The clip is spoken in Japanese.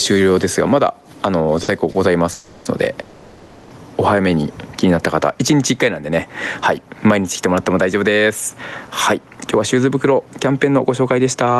終了ですがまだあの在庫ございますのでお早めに気になった方1日1回なんでねはい毎日来てもらっても大丈夫ですはい今日はシューズ袋キャンペーンのご紹介でし